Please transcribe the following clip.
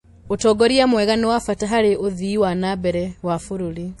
ũtongoria mwega nĩ wa bata harĩ ũthii wa na mbere wa bũrũri.